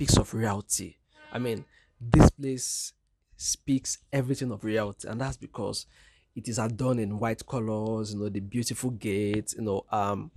speaks of reality. I mean, this place speaks everything of reality, and that's because it is adorned in white colors, you know, the beautiful gates, you know, um,